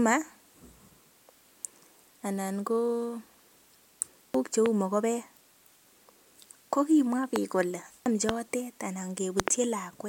anan ko tuguk cheu mogobek. Ko kimwa biik kole chotet anan kebutyi lakwet